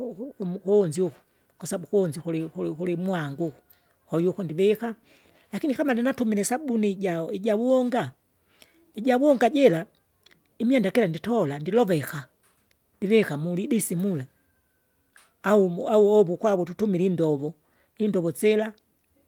ku- kum- kunzi uko, kwasabu kunzi kuli- kuli- kulimwangu uku, kwahiyo kundivika. Lakini kama ndinatumile isabuni jao ijawunga, ijawunga jira, imwenda gila nditola ndiloveka, ivika mulidisi mula, aumu au ovo kwavo tutumile indov, indovo sila,